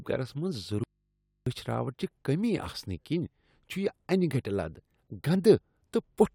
گرس منٛز ضروٗری رٲچھ راوٹھٕچہِ کٔمی آسنہٕ کنہِ چھ یہ انہِ گٔٹہِ لد، گندٕ تہٕ پُٹھہٕ